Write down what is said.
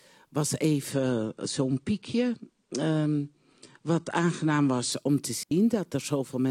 was even zo'n piekje. Ehm, wat aangenaam was om te zien dat er zoveel